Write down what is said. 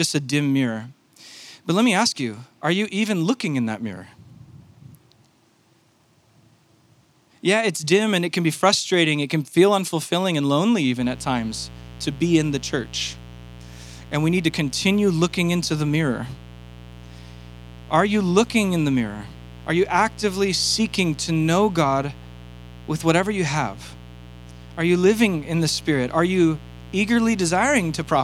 just a dim mirror. But let me ask you are you even looking in that mirror? Yeah, it's dim and it can be frustrating. It can feel unfulfilling and lonely, even at times, to be in the church. And we need to continue looking into the mirror. Are you looking in the mirror? Are you actively seeking to know God with whatever you have? Are you living in the Spirit? Are you eagerly desiring to